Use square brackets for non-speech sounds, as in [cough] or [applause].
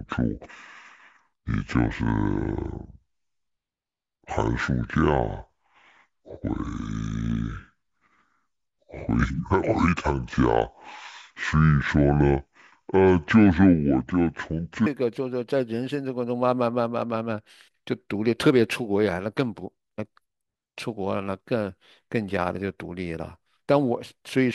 住，也就是寒暑假回回 [laughs] 回一趟家。所以说呢，呃，就是我就从这个，就是在人生这过程中慢慢慢慢慢慢就独立，特别出国远那更不，那出国了那更更加的就独立了。但我所以